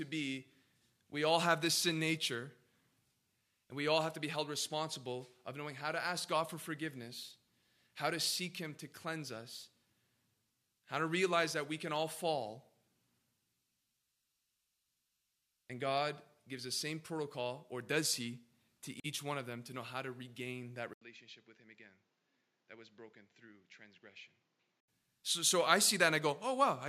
be, we all have this sin nature, and we all have to be held responsible of knowing how to ask God for forgiveness, how to seek Him to cleanse us, how to realize that we can all fall. And God gives the same protocol, or does He, to each one of them to know how to regain that relationship with Him again that was broken through transgression. So, so I see that and I go, oh, wow, I